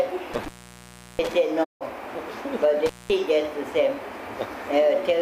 said no, but they sit just the same. I uh, tell